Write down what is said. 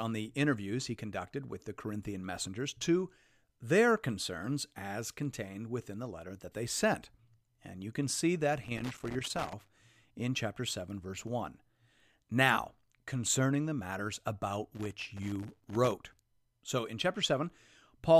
on the interviews he conducted with the Corinthian messengers to their concerns as contained within the letter that they sent. And you can see that hinge for yourself in chapter 7, verse 1. Now, concerning the matters about which you wrote. So, in chapter 7, Paul